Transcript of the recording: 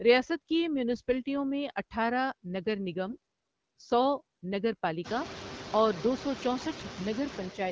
ریاست کی میونسپلٹیوں میں اٹھارہ نگر نگم، سو نگر پالیکا اور دو سو چوسٹھ نگر پنچایتیں